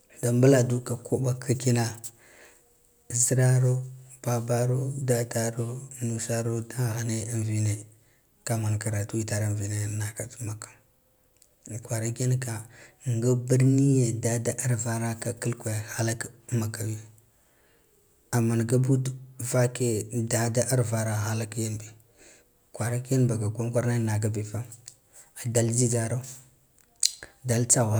da buluduka koɓa ka kina ziraro babaro dadaro nusaro daghane an nine ka man karatu itar vine naka da makka an kwara kiyauka nga birniya da da arvara ka kulkwa hakaka mukkabi amanga buo vare dalda arvara hadak yenbi kwara kiyan balla kwaran kwarana nagka bifa adul jhijharo dul rsaghwaro